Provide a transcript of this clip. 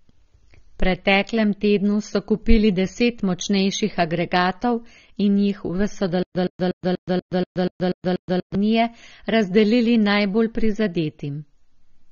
V preteklem tednu so kupili deset močnejših agregatov in jih v sodelovanju Slovenije razdelili najbolj prizadetim.